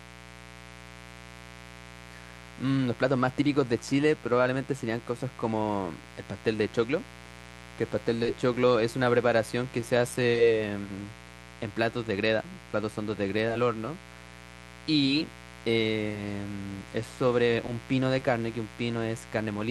Mm, los platos más típicos de Chile probablemente serían cosas como el pastel de choclo, que el pastel de choclo es una preparación que se hace mm, en platos de greda, platos hondos de greda al horno, y em, es sobre un pino de carne, que un pino es carne